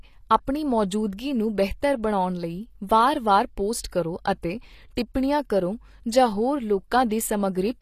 ਆਪਣੀ ਮੌਜੂਦਗੀ ਨੂੰ ਬਿਹਤਰ ਬਣਾਉਣ ਲਈ ਵਾਰ ਵਾਰ ਪੋਸਟ ਕਰੋ ਅਤੇ ਟਿੱਪਣੀਆਂ ਕਰੋ ਜਾਂ ਹੋਰ ਲੋਕਾਂ ਦੀ ਸਮੱਗਰੀ